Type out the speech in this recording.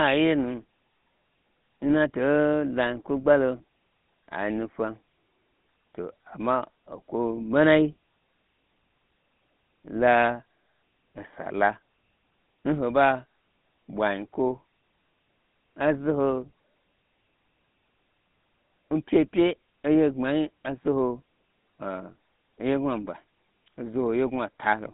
ye nu n nato lo anyi kwo gbalon ainu fwan to amma okwo manai la osala n ho ɓa ɓwa nyikwo azoho n pye pye oye gbmanyi azoho a oye ngnwu aba, a zoho oye ngnwu ata